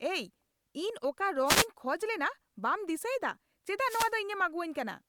ᱮᱭ, ᱤᱧ ᱚᱠᱟ ᱨᱚᱝ ᱤᱧ ᱠᱷᱚᱡ ᱞᱮᱱᱟ ᱵᱟᱢ ᱫᱤᱥᱟᱹᱭᱮᱫᱟ ? ᱪᱮᱫᱟᱜ ᱱᱚᱣᱟ ᱫᱚ ᱤᱧᱮᱢ ᱟᱹᱜᱩᱣᱟᱹᱧ ᱠᱟᱱᱟ ?